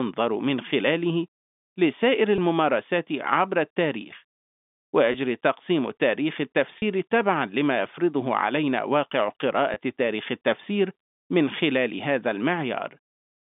ينظر من خلاله لسائر الممارسات عبر التاريخ واجري تقسيم تاريخ التفسير تبعا لما يفرضه علينا واقع قراءه تاريخ التفسير من خلال هذا المعيار